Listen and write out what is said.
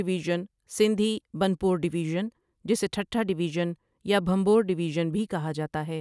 Division Sindhi Banbhore division, جسے Thatta division یا Bhambore division بھی کہا جاتا ہے۔